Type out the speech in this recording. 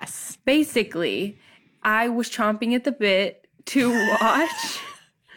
yes, basically, I was chomping at the bit to watch